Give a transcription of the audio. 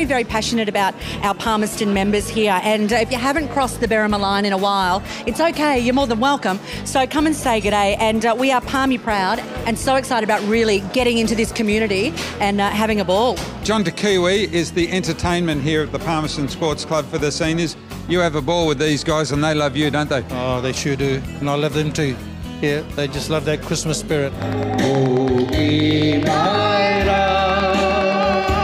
very passionate about our Palmerston members here. And if you haven't crossed the Berrimah line in a while, it's okay. You're more than welcome. So come and say good day. And uh, we are Palmy proud and so excited excited about really getting into this community and uh, having a ball. John DeKiwi is the entertainment here at the Palmerston Sports Club for the seniors. You have a ball with these guys and they love you, don't they? Oh, they sure do. And I love them too. Yeah, they just love that Christmas spirit.